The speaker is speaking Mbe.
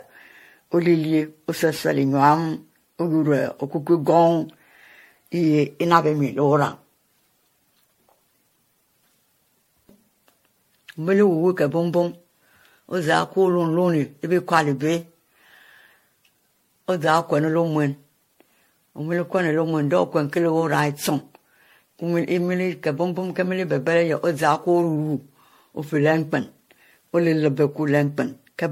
osule nyinu ouru leh okukwu gom yeh napb mie lehwurim, omile wu-wuie kiebonbon, olum-lumie inuie leh bie kule ari bie ozan okum leh omuie, omie kumu ari okuin leh omun endieh okum leh wu-rin ichong kiebonbon kie mele ble-ble oru-rui fiele npne olep-lep akuie lenpne kie